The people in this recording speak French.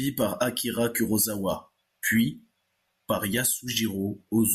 par Akira Kurosawa, puis par Yasujirō Ozu.